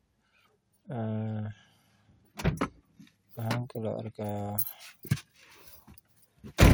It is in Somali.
aan arki haaya